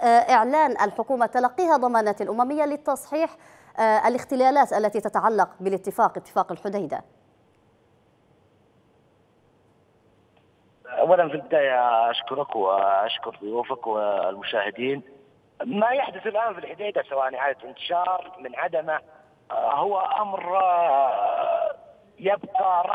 إعلان الحكومة تلقيها ضمانات أممية للتصحيح الاختلالات التي تتعلق بالاتفاق اتفاق الحديدة أولا في البداية أشكرك وأشكر ضيوفك والمشاهدين ما يحدث الآن في الحديدة سواء إعادة انتشار من عدمه هو امر آه، يبقى